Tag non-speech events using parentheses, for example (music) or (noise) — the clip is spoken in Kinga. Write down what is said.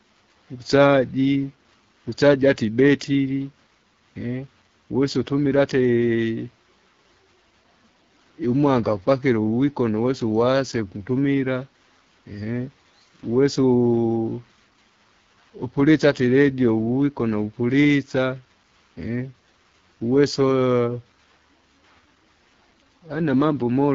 (hesitation) ukusaji, kusaji ata ibetiri, (hesitation) uwese utumile ata i- iumwanga pakilo uwigone uwesa uwase, kutumila, (hesitation) uwesu upuluse ata iredio, uwigona upulisa, (hesitation) uwesoo, yaani amambo